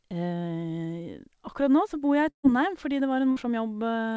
Akkurat nå så bor jeg i Trondheim fordi det var en morsom jobb